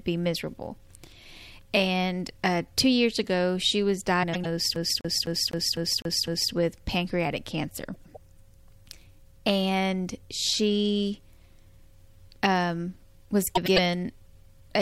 be miserable. And uh, two years ago, she was diagnosed with pancreatic cancer. And she um, was given a